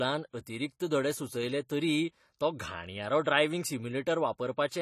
अतिरिक्त धडे सुचयले तरी तो घाणयारो ड्रायव्हिंग सिम्युलेटर वापरपाचें